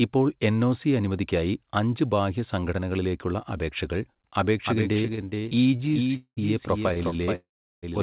ഇപ്പോൾ എൻഒസി അനുമതിക്കായി അഞ്ച് ബാഹ്യ സംഘടനകളിലേക്കുള്ള അപേക്ഷകൾ അപേക്ഷകന്റെ ഇ.ജി.സിഎ പ്രൊഫൈലിലെ ഒരൊറ്റ ടാബിലൂടെ